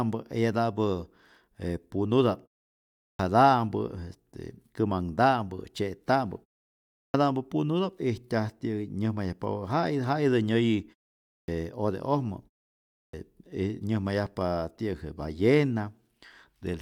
eyata'mpä e punuta'p mäjata'mpä' este kämanhta'mpä, tzye'ta'mpä, mäjata'mpä punuta'p ijtyaj ti'yäk nyäjmayajpapä ja i ja'itä nyäyi ote'ojmä i nyäjmayajpa ti'yäk je ballena,